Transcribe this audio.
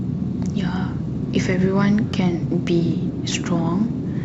ya if everyone can be strong